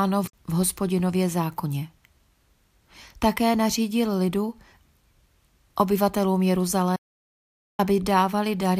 v hospodinově zákoně. Také nařídil lidu, obyvatelům Jeruzaléma, aby dávali dary